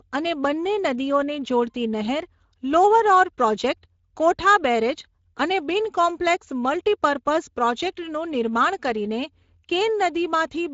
અને બંને નદીઓને જોડતી નહેર, lower Orr project, Kotha barrage અને બીન કોમ્પ્લેક્સ મલ્ટિપર્પર્ઝ પ્રોજેક્ટનું નિર્માણ કરીને કેન નદીમાંથી